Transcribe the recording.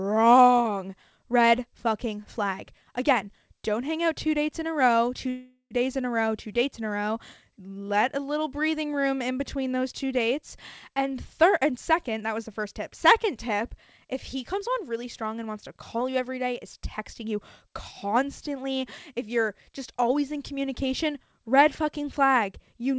strong. Red fucking flag. Again, don't hang out two dates in a row, two days in a row, two dates in a row. Let a little breathing room in between those two dates. And third and second, that was the first tip. Second tip, if he comes on really strong and wants to call you every day, is texting you constantly, if you're just always in communication, red fucking flag. You